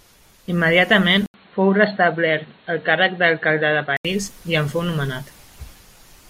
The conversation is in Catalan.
Immediatament fou restablert el càrrec d'alcalde de París i en fou nomenat.